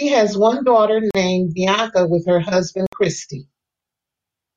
She has one daughter named Bianca with her husband, Christie.